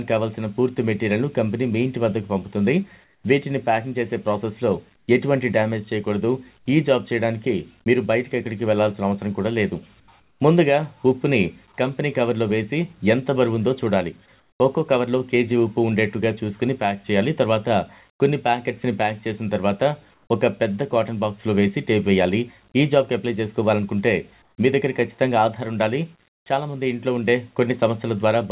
కావాల్సిన పూర్తి మెటీరియల్ను కంపెనీ మీ ఇంటి వద్దకు పంపుతుంది వీటిని ప్యాకింగ్ చేసే ప్రాసెస్లో ఎటువంటి డ్యామేజ్ చేయకూడదు ఈ జాబ్ చేయడానికి మీరు బయటకు ఎక్కడికి వెళ్లాల్సిన అవసరం కూడా లేదు ముందుగా ఉప్పుని కంపెనీ కవర్లో వేసి ఎంత బరువుందో చూడాలి ఒక్కో కవర్లో కేజీ ఉప్పు ఉండేట్టుగా చూసుకుని ప్యాక్ చేయాలి తర్వాత కొన్ని ప్యాకెట్స్ని ప్యాక్ చేసిన తర్వాత ఒక పెద్ద కాటన్ బాక్స్లో వేసి టేప్ వేయాలి ఈ జాబ్కి అప్లై చేసుకోవాలనుకుంటే మీ దగ్గర ఖచ్చితంగా ఆధార్ ఉండాలి చాలామంది ఇంట్లో ఉండే కొన్ని సమస్యల ద్వారా